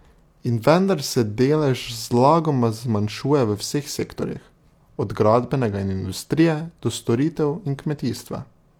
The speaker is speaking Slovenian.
In vendar se delež zlagoma zmanjšuje v vseh sektorjih, od gradbenega in industrije do storitev in kmetijstva.